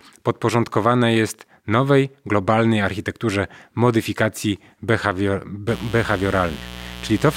podporządkowane jest nowej globalnej architekturze modyfikacji behawior, behawioralnych. Czyli to